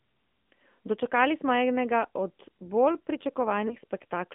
Dočakali smo enega od bolj pričakovanih spektaklov